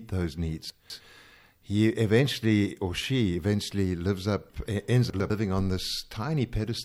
those needs he eventually or she eventually lives up ends up living on this tiny pedestal